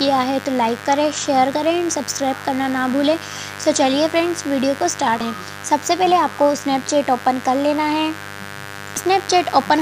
किया है तो लाइक करें शेयर करें एंड सब्सक्राइब करना ना भूलें सो चलिए फ्रेंड्स वीडियो को स्टार्ट हैं सबसे पहले आपको स्नैपचैट ओपन कर लेना है स्नैपचैट ओपन